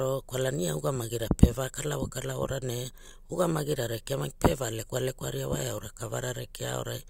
kwalana ia ugamagira pevakalavo kalavora ne ugamagira rekea maki pere lekwa lekwa ria wa eau rakavara rekea aurai